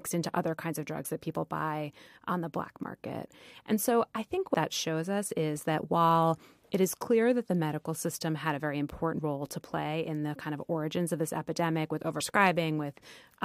mixed into other kinds of drugs that people buy on the black market. And so I think that shows us is that while it is clear that the medical system had a very important role to play in the kind of origins of this epidemic with overprescribing, with